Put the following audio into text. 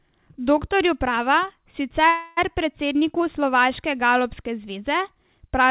Doktorju prava, sicer predsedniku slovaške galopske zveze,